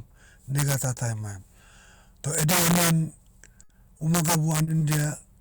nega tata emaim. Toh edia anian, uma gabu anendia,